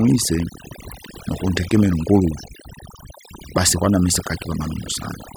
umwise, nukuntekemere unguruve, basi ukwana amisikakiva manunu sana.